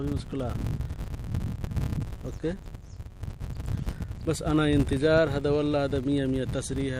في مشكلة أوكي بس أنا انتظار هذا والله هذا مية مية تسريحة